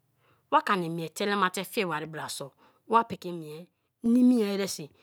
wa ke i mie telema te fie bari so wa piki mie nimia eresi